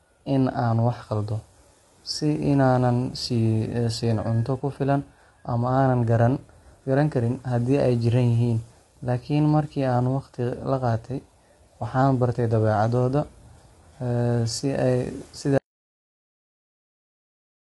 in aan wax khaldo sida inaanan siin cunto ku filan ama aanan garan karin haddii ay jiran yihiin. Laakiin markii aan waqti la qaatay, waxaan bartay dabeecadahooda: sida